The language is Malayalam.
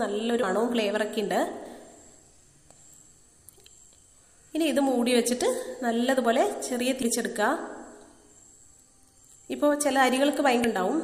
നല്ലൊരു മണവും ഫ്ലേവറൊക്കെ ഉണ്ട് ഇനി ഇത് മൂടി വെച്ചിട്ട് നല്ലതുപോലെ ചെറിയ വേവിച്ചെടുക്കുക ഇപ്പോൾ ചില അരികൾക്ക് ഭയങ്കര വേവുണ്ടാവും